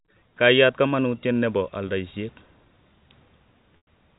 Kaiyat kamanuutyet ne po aldaisyek